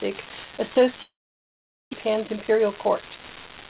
associated Japan's imperial court.